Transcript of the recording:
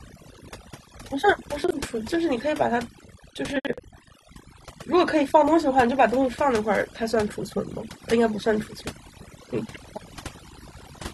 不是不是储，就是你可以把它，就是如果可以放东西的话，你就把东西放那块儿，它算储存吗？它应该不算储存。嗯